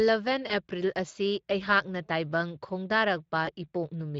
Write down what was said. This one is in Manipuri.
ꯑꯦꯜꯂꯕꯦꯟ ꯑꯦꯄ꯭ꯔꯤꯜ ꯑꯁꯤ ꯑꯩꯍꯥꯛꯅ ꯇꯥꯏꯕꯪ ꯈꯣꯡꯗꯥꯔꯛꯄ ꯏꯄꯣꯛ